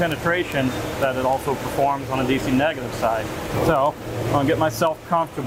penetration that it also performs on a DC negative side. So I'm gonna get myself comfortable.